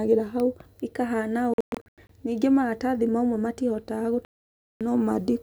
hau, ikahana ũũru. Ningĩ maratathi mamwe matihotaga gũtuĩka